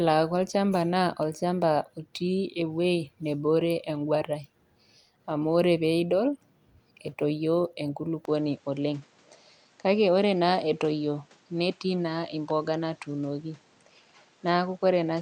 elo aaku olchamba naa olchamba otii ewuei nebore eng'uara amu ore pee idol etoyio enkulukoni oleng', kake ore naa etoyio metii naa impoga natuunoki. Neeku kore ena